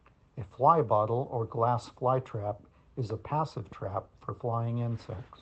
A fly bottle or glass flytrap is a passive trap for flying insects.